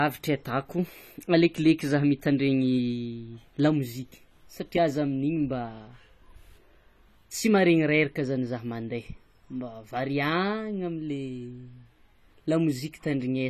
lavitry ataoko, alekoleko zah mitandregny lamoziky satria zah amin'igny mba tsy maregny reraky zany zah mande mba variàgna amle lamoziky tandrignesako